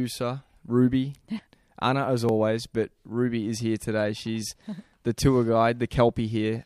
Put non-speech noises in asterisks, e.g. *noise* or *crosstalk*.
producer, Ruby. *laughs* Anna as always, but Ruby is here today. She's the tour guide, the Kelpie here